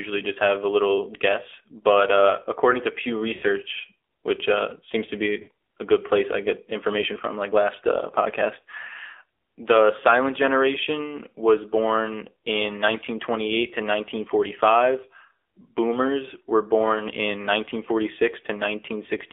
usually just have a little guess. But uh, according to Pew Research, which uh, seems to be a good place I get information from, like last uh, podcast, the silent generation was born in 1928 to 1945. Boomers were born in 1946 to 1964